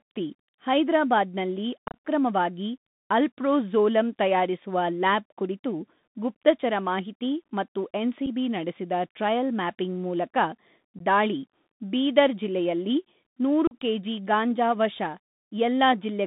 ಜಪ್ತಿ, ಹೈದರಾಬಾದ್ನಲ್ಲಿ ಅಕ್ರಮವಾಗಿ ಅಲ್ಪ್ರೋಝೋಲಮ್ ತಯಾರಿಸುವ ಲ್ಯಾಬ್ ಕುರಿತು ಗುಪ್ತಚರ ಮಾಹಿತಿ ಮತ್ತು ಎನ್ಸಿಬಿ ನಡೆಸಿದ ಟ್ರಯಲ್ ಮ್ಯಾಪಿಂಗ್ ಮೂಲಕ ದಾಳಿ ಬೀದರ್ ಜಿಲ್ಲೆಯಲ್ಲಿ ನೂರು ಕೆಜಿ ಗಾಂಜಾ ವಶ ಎಲ್ಲಾ